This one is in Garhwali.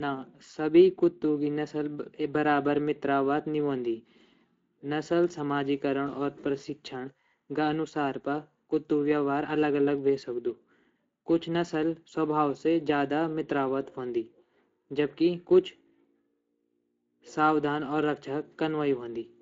ना सभी कुत्तू की नसल बराबर मित्रवत नी वंदी नसल समाजीकरण और प्रसिक्षण ग अनुसार पर कुत्तु व्यवहार अलग अलग वे सक़दू कुछ नसल स्वभाव से ज़्यादा मित्रवत वंदी जबकि कुछ सावधान और रक्षा कन वयी वंदी।